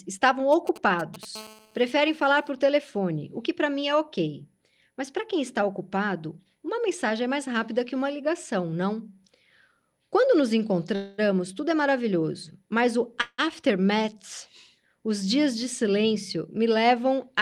estavam ocupados. Preferem falar por telefone, o que para mim é ok. Mas para quem está ocupado, uma mensagem é mais rápida que uma ligação, não? Quando nos encontramos, tudo é maravilhoso, mas o aftermath, os dias de silêncio, me levam